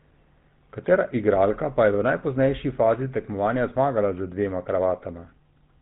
Katera igralka pa je v najpoznejši fazi tekmovanja zmagala z dvema kravatama?